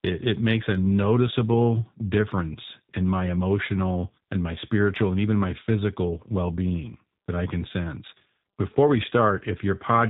It, it makes a noticeable difference in my emotional and my spiritual and even my physical well being that I can sense. Before we start, if your